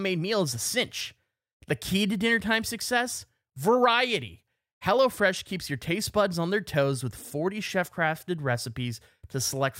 homemade meal is a cinch. The key to dinner time success? Variety. HelloFresh keeps your taste buds on their toes with 40 chef crafted recipes to select